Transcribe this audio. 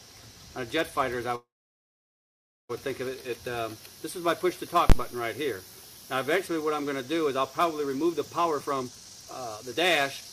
a, on a jet fighter, as I would think of it, it um, this is my push to talk button right here. Now eventually what I'm gonna do is I'll probably remove the power from uh, the dash